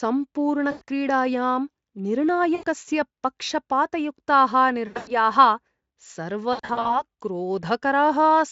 सम्पूर्णक्रीडायां निर्णायकस्य पक्षपातयुक्ताः निर्णयाः सर्वथा क्रोधकराः आसन्।